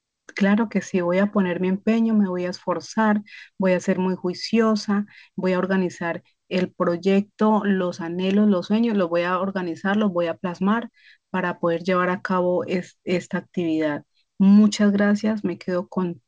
Claro que sí, voy a poner mi empeño, me voy a esforzar, voy a ser muy juiciosa, voy a organizar el proyecto, los anhelos, los sueños, los voy a organizar, los voy a plasmar para poder llevar a cabo es- esta actividad. Muchas gracias, me quedo con